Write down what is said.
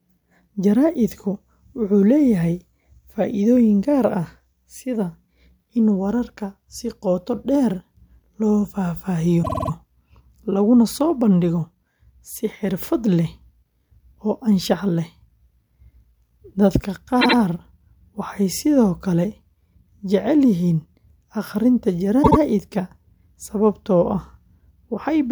jaraa'idku wuxuu leeyahay faa’iidooyin gaar ah sida in wararka si qoto dheer loo faahfaahiyo, laguna soo bandhigo si xirfad leh oo anshax leh. Dadka qaar waxay sidoo kale jecel yihiin akhrinta jaraa’idka sababtoo ah waxay